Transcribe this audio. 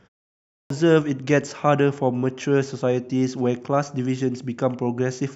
he observed it gets harder for mature societies where class divisions become progressively